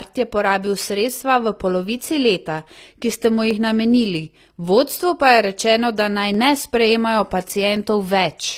je porabil sredstva v polovici leta, ki ste mu jih namenili, vodstvu pa je rečeno, da naj ne sprejemajo pacientov več!